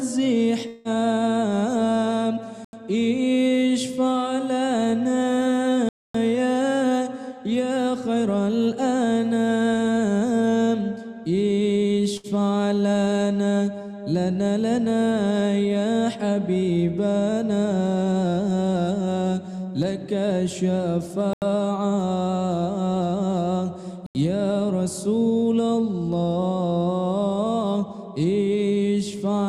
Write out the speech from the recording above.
السلام اشفع لنا يا يا خير الأنام اشفع لنا لنا لنا يا حبيبنا لك شفاعه يا رسول الله اشفع